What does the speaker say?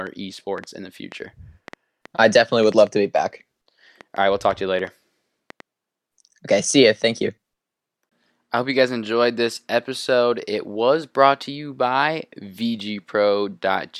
esports in the future. I definitely would love to be back. All right, we'll talk to you later. Okay, see you. Thank you. I hope you guys enjoyed this episode. It was brought to you by VGPro.gg.